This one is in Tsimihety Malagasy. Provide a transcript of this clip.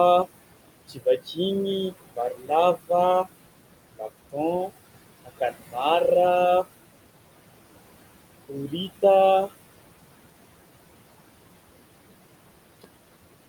tsivakigny, varilava, lako thon, a kalmara, horita, to-